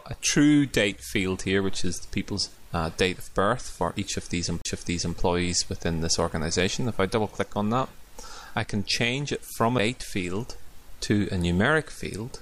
a true date field here, which is the people's uh, date of birth for each of these employees within this organization. If I double click on that, I can change it from a date field to a numeric field.